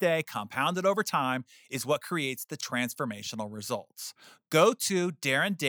day compounded over time is what creates the transformational results. Go to